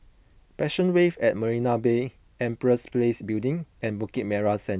Passion Wave at Marina Bay Empress Place Building and Bukit Merah